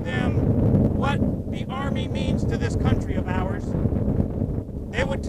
them what the Army means to this country of ours, they would